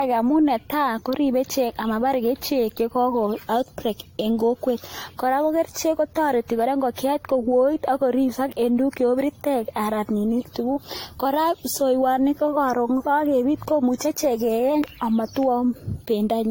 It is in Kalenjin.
amun netai koribe kerichek amabar outbreak nebo myonwogik en kokwet, ako kerichek kotoreti kora ngokiet kowoit akoripok en tuguk cheu biritek .Ara psoiwoni ko karon kokebit komuche keyeny amotwou bendonyin.